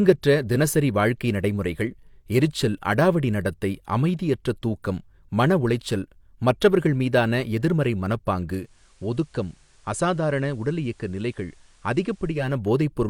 ஒழுங்கற்ற தினசரி வாழ்க்கை நடைமுறைகள் எரிச்சல் அடாவடி நடத்தை அமைதியற்ற தூக்கம் மனஉளைச்சல் மற்றவர்கள் மீதான எதிர்மறை மனப்பாங்கு ஒதுக்கம் அசாதாரண உடலியக்க நிலைகள் அதிகப்படியான போதை பொருள்